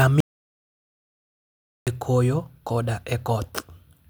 Ngamia e koyo koda e koth.